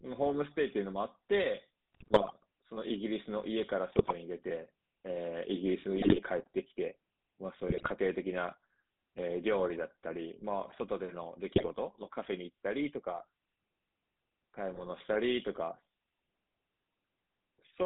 ホームステイっていうのもあって、まあ、そのイギリスの家から外に出て、えーイギリスの家に帰ってきて、まあそういう家庭的な、えー料理だったり、まあ外での出来事、まあ、カフェに行ったりとか、買い物したりとか、そ